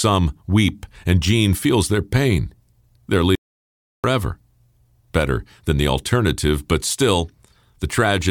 Some weep, and Gene feels their pain. They're leaving forever. Better than the alternative, but still, the tragedy